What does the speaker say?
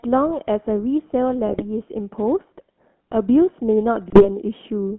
long as a resale levy is imposed abuse may not be an issue